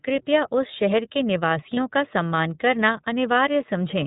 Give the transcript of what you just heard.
कृपया उस शहर के निवासियों का सम्मान करना अनिवार्य समझें।